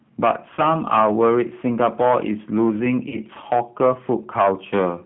but some are worried Singapore is losing its hawker food culture